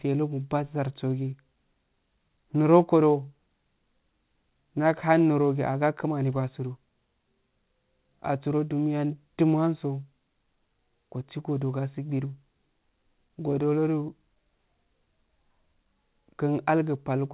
efelo mubazzar sogi nerokodo danhan nero aga kimani bassudu asiro dumiyan dumo anso kosi godo gasebbidu godolodu gin algepal